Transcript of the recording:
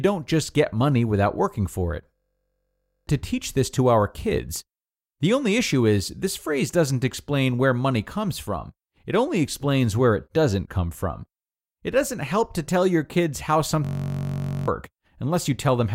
don't just get money without working for it, to teach this to our kids. The only issue is this phrase doesn't explain where money comes from. It only explains where it doesn't come from. It doesn't help to tell your kids how something work unless you tell them